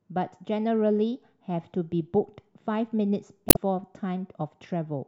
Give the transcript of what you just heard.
but generally have to be booked five minutes before time of travel